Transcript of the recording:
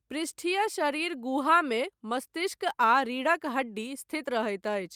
पृष्ठीय शरीर गुहामे मस्तिष्क आ रीढ़क हड्डी स्थित रहैत अछि।